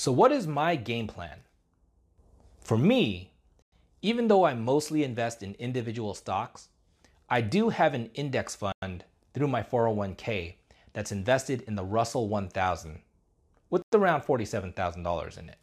So what is my game plan? For me, even though I mostly invest in individual stocks, I do have an index fund through my 401k that's invested in the Russell 1000 with around $47,000 in it.